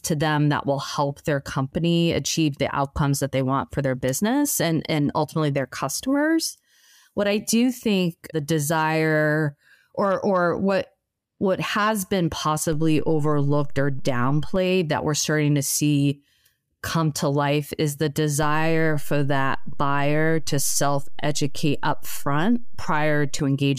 to them that will help their company achieve the outcomes that they want for their business and and ultimately their customers. What I do think the desire or or what what has been possibly overlooked or downplayed that we're starting to see come to life is the desire for that buyer to self-educate up front prior to engaging